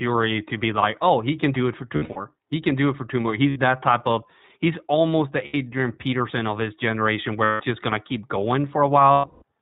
security to be like, oh, he can do it for two more. He can do it for two more. He's that type of. He's almost the Adrian Peterson of his generation, where just gonna keep going for a while